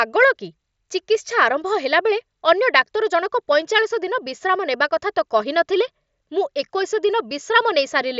ପାଗଳ କି? ଚିକିତ୍ସା ଆରମ୍ଭ ହେଲା ବେଳେ, ଅନ୍ୟ ଡାକ୍ତରଜଣକ ପଇଁଚାଳିଶ ଦିନ ବିଶ୍ରାମ ନେବା କଥା ତ କହିନଥିଲେ! ମୁଁ ଏକୋଇଶ ଦିନ ବିଶ୍ରାମ ନେଇସାରିଲିଣି,